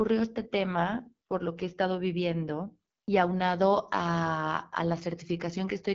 ocurrió este tema por lo que he estado viviendo y aunado a, a, la certificación que estoy